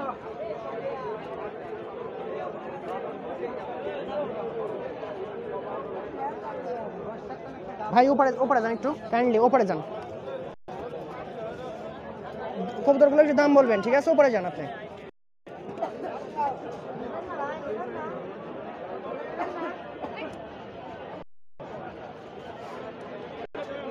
ভাই ওপারে ওপারে যান একটু কাইন্ডলি ওপারে যান কবুতরগুলো একটু দাম বলবেন ঠিক আছে ওপারে যান আপনি